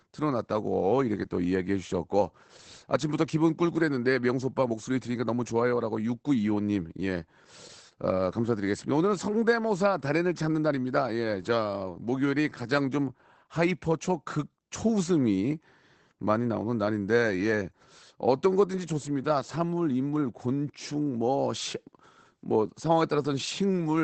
틀어놨다고 이렇게 또 이야기해 주셨고 아침부터 기분 꿀꿀했는데 명소빠 목소리 들으니까 너무 좋아요라고 6925님 예 어, 감사드리겠습니다. 오늘은 성대모사 달인을 찾는 날입니다. 예, 자 목요일이 가장 좀 하이퍼 초 극 초웃음이 많이 나오는 날인데 예 어떤 것든지 좋습니다. 사물, 인물, 곤충 뭐, 시, 뭐 상황에 따라서는 식물